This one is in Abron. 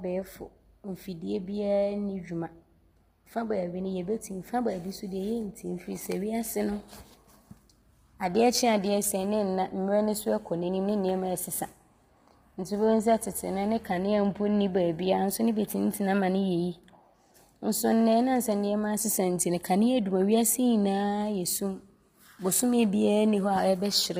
abɛɛfo mfidie biaa nni dwuma. Fa baabi yɛbɛtim. Fa baabi so deɛ yɛntim firi sɛ wiase no, adeɛ akye adeɛ asa yi ne mmerɛ no so ɔɔkɔ n’anim ne nnoɔma ɔɔsesa nti wobɛhu sɛ tete no ne kanea mpo nni baabiaa nso ne bɛtim tena ma ne yɛ yie nso nnɛ ɔnam sɛ nnoɔma asesa nti no, kanea dum a ne wiase nyinaa ayɛ sum. Bosome biaa nni hɔ a ɔbɛhyerɛn